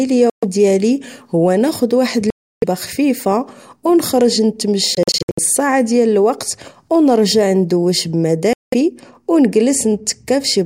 النهار ديالي هو ناخذ واحد الوجبة خفيفة أو نخرج نتمشى شي نص ساعة ديال الوقت أو نرجع ندوش بماء دافئ أو نݣلس نتكى فشي